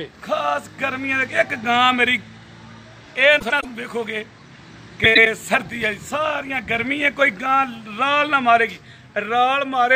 ਖਾਸ ਗਰਮੀਆਂ ਦੇ ਇੱਕ ਗਾਂ ਮੇਰੀ ਇਹ ਨਾ ਸਮ ਵੇਖੋਗੇ ਕਿ ਸਰਦੀ ਆ ਸਾਰੀਆਂ ਗਰਮੀਆਂ ਕੋਈ ਗਾਂ ਰਾਲ ਨਾ ਮਾਰੇਗੀ ਰਾਲ ਮਾਰੇ